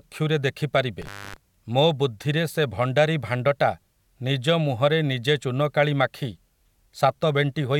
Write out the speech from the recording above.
ସ୍ୱଚକ୍ଷୁରେ ଦେଖି ପାରିବେ, ମୋ ବୁଦ୍ଧିରେ ସେ ଭଣ୍ଡାରୀ ଭାଣ୍ଡଟା ନିଜ ମୁହଁରେ ନିଜେ ଚୂନକାଳି ମାଖି ସାତ ବେଂଟି ହୋଇ